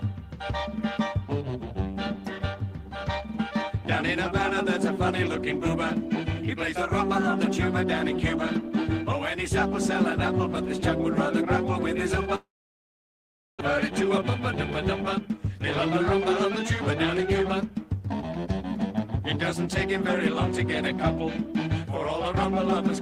Down in Havana, there's a funny looking Yuba. He plays the rumba on the tuba down in Cuba. Oh, any sap will sell an apple, but this chap would rather grapple with his umpa, prefer it to a bumpa, dumpa, dumpa. They love the rumba on the tuba down in Cuba. It doesn't take him very long to get a couple. For all the rumba lovers